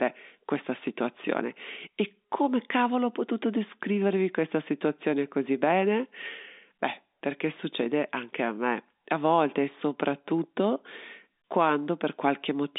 questa situazione. E come cavolo ho potuto descrivervi questa situazione così bene? Beh, perché succede anche a me. A volte e soprattutto quando per qualche motivo